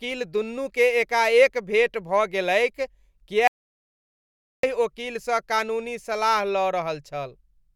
ओकील दुनूकेँ एकाएक भेट भऽ गेलैक किएक ओकीलसँ कानूनी सलाह लऽ रहल छल।